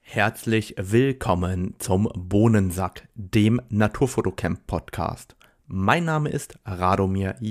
herzlich willkommen zum Bohnensack, dem Naturfotocamp Podcast. Mein Name ist Radomir